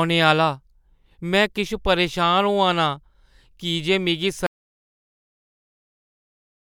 औने आह्‌ला: "में किश परेशान होआ ना आं की जे मिगी